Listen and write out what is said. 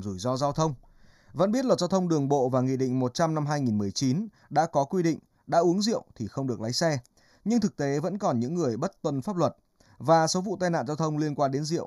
rủi ro giao thông? Vẫn biết luật giao thông đường bộ và nghị định 100 năm 2019 đã có quy định đã uống rượu thì không được lái xe, nhưng thực tế vẫn còn những người bất tuân pháp luật và số vụ tai nạn giao thông liên quan đến rượu